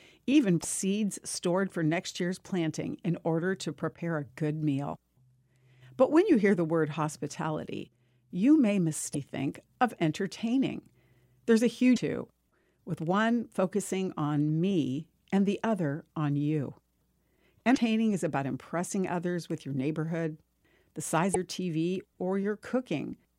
even seeds stored for next year's planting in order to prepare a good meal. But when you hear the word hospitality, you may mistakenly think of entertaining. There's a huge two, with one focusing on me and the other on you. Entertaining is about impressing others with your neighborhood, the size your TV, or your cooking,